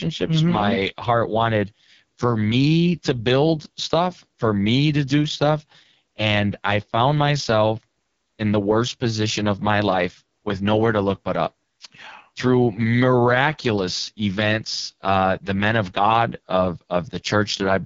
Mm-hmm. My heart wanted for me to build stuff, for me to do stuff. And I found myself in the worst position of my life with nowhere to look but up. Yeah. Through miraculous events, uh, the men of God of of the church that I